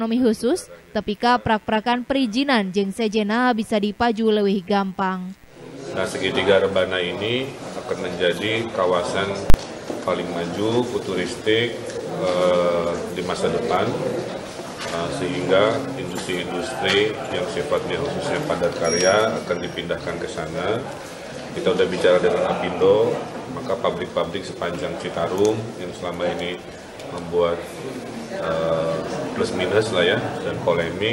khusus, tepika prak-prakan perizinan jeng sejena bisa dipaju lebih gampang. Nah segitiga rebana ini akan menjadi kawasan paling maju, futuristik eh, di masa depan Eh, sehingga industri-industri yang sifatnya khususnya padat karya akan dipindahkan ke sana. Kita sudah bicara dengan Apindo, maka pabrik-pabrik sepanjang Citarum yang selama ini membuat uh, plus minus lah ya dan polemik,